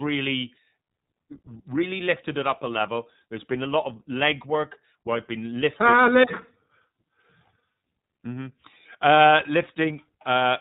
really, really lifted it up a level. There's been a lot of leg work where I've been lifting. Ah, leg. Mm-hmm. Uh, lifting uh,